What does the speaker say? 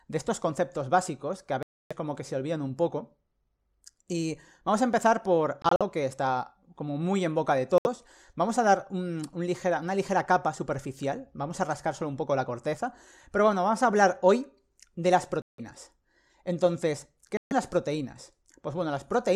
de estos conceptos básicos que a como que se olvidan un poco. Y vamos a empezar por algo que está como muy en boca de todos. Vamos a dar una ligera capa superficial, vamos a rascar solo un poco la corteza. Pero bueno, vamos a hablar hoy de las proteínas. Entonces, ¿qué las proteínas? Pues bueno, las